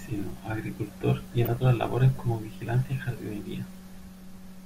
agricultor y en otras labores como vigilancia y jardinería.